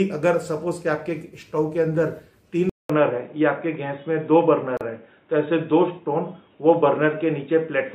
तीन अगर सपोज कि आपके स्टोव के अंदर तीन बर्नर है या आपके गैस में दो बर्नर है तो ऐसे दो स्टोन वो बर्नर के नीचे प्लेटफॉर्म